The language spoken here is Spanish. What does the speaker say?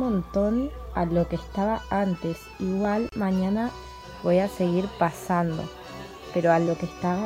montón a lo que estaba antes. Igual mañana voy a seguir pasando, pero a lo que estaba